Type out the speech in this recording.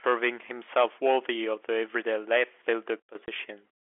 proving himself worthy of the everyday left fielder position.